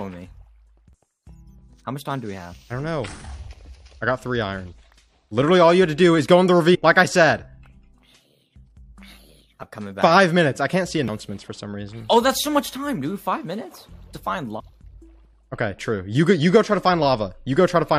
on me. How much time do we have? I don't know. I got three iron. Literally all you had to do is go in the ravine, like I said. I'm coming back. Five minutes. I can't see announcements for some reason. Oh, that's so much time, dude. Five minutes to find Okay, true. You go. You go try to find lava. You go try to find